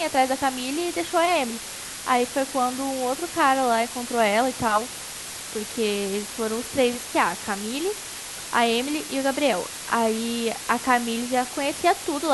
atrás da Camila e deixou a Emily. Aí foi quando um outro cara lá encontrou ela e tal, porque eles foram os três esquiar, a Camille, a Emily e o Gabriel. Aí a Camille já conhecia tudo